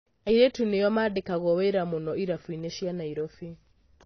Airĩtu nĩo mandĩkagwo wĩra muno irabuinĩ cia Nairobi.